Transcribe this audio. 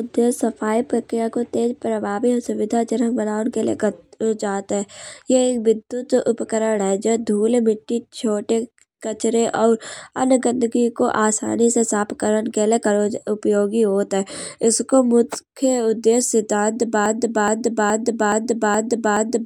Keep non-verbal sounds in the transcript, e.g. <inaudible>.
उद्देश्य सफाई प्रक्रिया को तेज प्रभावी और सुविधाजनक बनान के लिए करौ जात है। यह एक विद्युत उपकरण है जो धूल मिट्टी छोटे कचरे और अन्य गंदगी को आसानी से साफ करन के लिए <hesitation> उपयोगी होत है। इसको मुख्य उद्देश्य <hesitation> वायु